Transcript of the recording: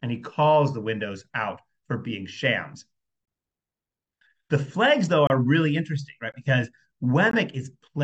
And he calls the windows out for being shams. The flags, though, are really interesting, right? Because Wemmick is